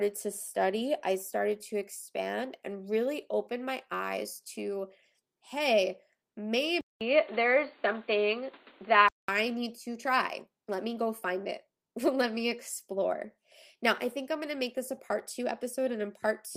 to study, I started to expand and really open my eyes to hey, maybe there's something that I need to try. Let me go find it. Let me explore. Now, I think I'm going to make this a part two episode. And in part